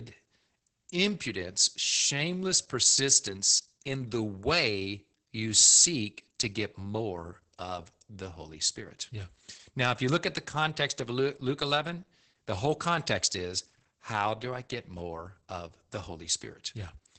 impudence, shameless persistence in the way you seek to get more of the Holy Spirit. Yeah. Now, if you look at the context of Luke 11, the whole context is how do I get more of the Holy Spirit? Yeah.